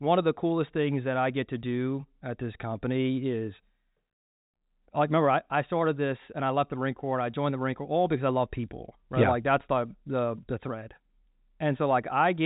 one of the coolest things that I get to do at this company is, like, remember I, I started this and I left the Marine Corps. I joined the Marine Corps all because I love people, right? Yeah. Like that's the the the thread. And so, like, I get